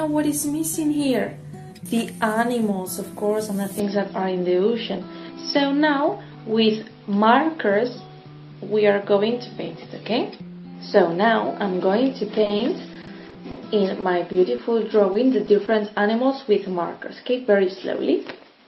what is missing here the animals, of course, and the things that are in the ocean. So now, with markers, we are going to paint it, okay? So now I'm going to paint in my beautiful drawing the different animals with markers, okay? Very slowly.